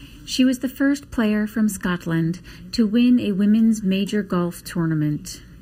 She was the first player from Scotland to win a women's major golf tournament.